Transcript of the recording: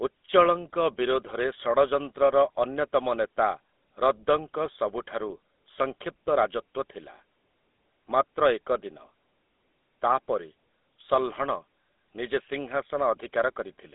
ଉଚ୍ଚଳଙ୍କ ବିରୋଧରେ ଷଡ଼ଯନ୍ତ୍ରର ଅନ୍ୟତମ ନେତା ରଦ୍ଦଙ୍କ ସବୁଠାରୁ ସଂକ୍ଷିପ୍ତ ରାଜତ୍ଵ ଥିଲା, ମାତ୍ର ଏକ ଦିନ, ତା' ପରେ ସହ୍ଲଣ ନିଜେ ସିଂହାସନ ଅଧିକାର କରିଥିଲେ